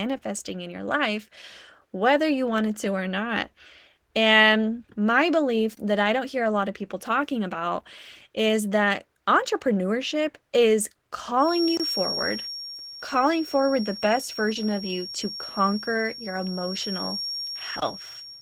manifesting in your life whether you want it to or not. And my belief that I don't hear a lot of people talking about is that entrepreneurship is calling you forward, calling forward the best version of you to conquer your emotional health.